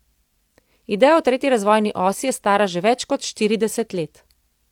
Ideja o tretji razvojni osi je stara že več kot štirideset let.